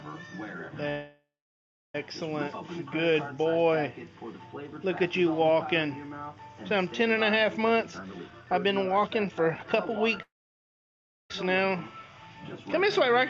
wherever. Excellent. Good boy. Look at you walking. So I'm 10 and a half months. I've been walking for a couple weeks now. Come this way, Ryker.